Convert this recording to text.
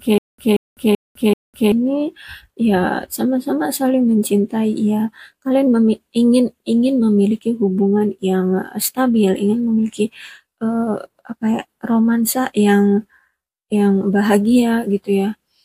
Oke, sini ya sama-sama saling mencintai ya. Kalian ingin ingin memiliki hubungan yang eh, stabil, ingin memiliki, uh, apa ya, romansa yang yang bahagia gitu ya.